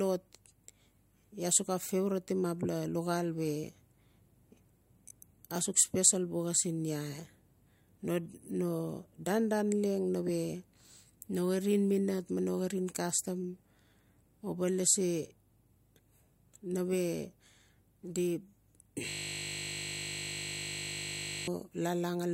lot iaa suk xa favouriteim abala luxaal we asuk special bixa siin iaa no dan-dan leng nawe no xarin minat ma no karin uba kastam lasi nawe di lala ngali